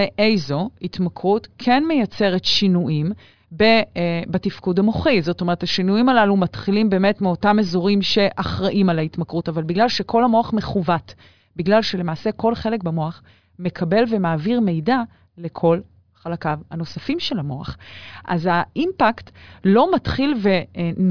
איזו התמכרות, כן מייצרת שינויים. ב, uh, בתפקוד המוחי. זאת אומרת, השינויים הללו מתחילים באמת מאותם אזורים שאחראים על ההתמכרות, אבל בגלל שכל המוח מכוות, בגלל שלמעשה כל חלק במוח מקבל ומעביר מידע לכל חלקיו הנוספים של המוח. אז האימפקט לא מתחיל ונגמר